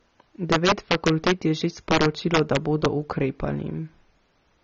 Devet fakultet je že sporočilo, da bodo ukrepali.